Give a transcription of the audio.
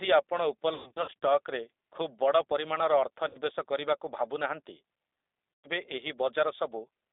ଆପଣ ଉପଲବ୍ଧ ଷ୍ଟକ୍‌ରେ ଖୁବ୍ ବଡ଼ ପରିମାଣର ଅର୍ଥ ନିବେଶ କରିବାକୁ ଭାବୁନାହାନ୍ତି, ତେବେ ଏହି ବଜାର ସବୁ